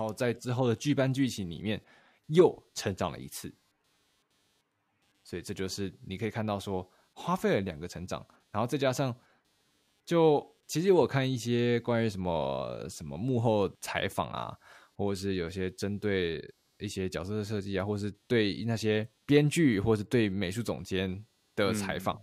后在之后的剧班剧情里面又成长了一次，所以这就是你可以看到说花费了两个成长，然后再加上就其实我看一些关于什么什么幕后采访啊，或者是有些针对一些角色的设计啊，或是对那些编剧或是对美术总监的采访，